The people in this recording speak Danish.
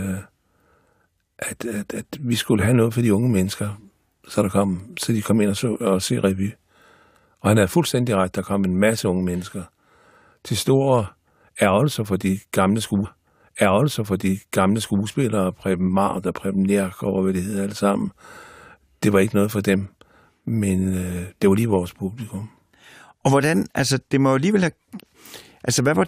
at, at, at vi skulle have noget for de unge mennesker, så, der kom, så de kom ind og, så, og se revy. Og han havde fuldstændig ret, der kom en masse unge mennesker. Til store ærgelser for de gamle skuespillere, Preben Mart og Preben Nærk, og hvad det hedder alle sammen. Det var ikke noget for dem, men øh, det var lige vores publikum. Og hvordan, altså det må alligevel have Altså, hvad var